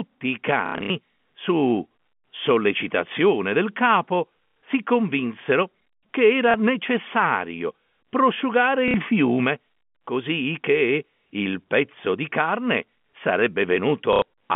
tutti i cani, su sollecitazione del capo, si convinsero che era necessario prosciugare il fiume, così che il pezzo di carne sarebbe venuto a